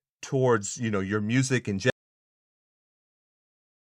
towards you know your music in